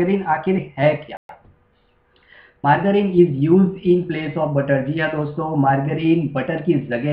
margarine आखिर है क्या margarine is use in place of butter जी हाँ दोस्तों मार्गरीन बटर की जगह